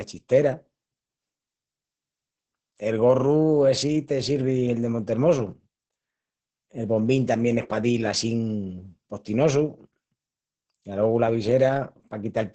chistera, el gorru essi te sirvi el de Montermosu, el bombín es tamién pa dil assín postinosu, i alogu la visera pa quital-ti